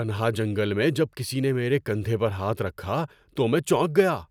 تنہا جنگل میں جب کسی نے میرے کندھے پر ہاتھ رکھا تو میں چونک گیا۔